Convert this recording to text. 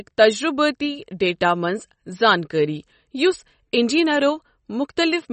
تجرُبٲتی data منٛز زانٛکٲری، یُس اِنٛجیٖنَرو مختلف